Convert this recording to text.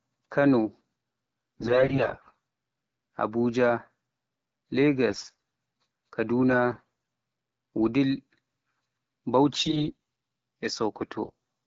Kano, Zaria, Abuja Legas, Kaduna, Wudil, Bauchi e Sokoto